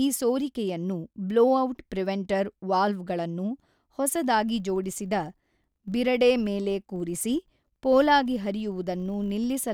ಈ ಸೋರಿಕೆಯನ್ನು blowout preventer ವಾಲ್ವಗಳನ್ನು ಹೊಸದಾಗಿ ಜೋಡಿಸಿದ ಬಿರಡೆ ಮೇಲೆ ಕೂರಿಸಿ ಪೋಲಾಗಿ ಹರಿಯುವುದನ್ನು